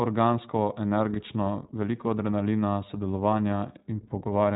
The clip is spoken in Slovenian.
organsko, energično, veliko adrenalina, sodelovanja in pogovarjanja